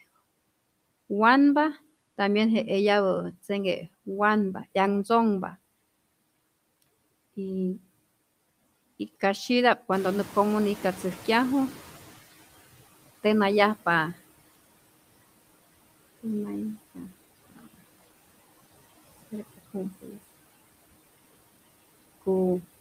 wanpa tambien je eyapä tzenhke wanpa 'yanhtzonhpa, y y kasyita'p cuando nä comunicatzäjkyaju tenayajpa tenayajpa pa ceerca como se dice wa'ku